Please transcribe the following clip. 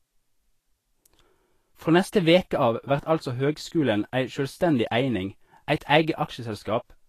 Frå neste veke av vert altså høgskulen ei sjølvstendig eining, eit eige aksjeselskap